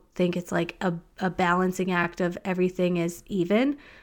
think it's like a, a balancing act of everything is even,